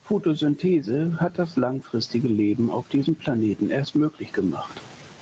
Photosynthese hat das langfristige Leben auf diesem Planeten erst möglich gemacht.